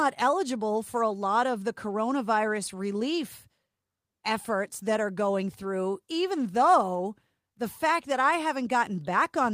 not eligible for a lot of the coronavirus relief efforts that are going through, even though the fact that I haven't gotten back on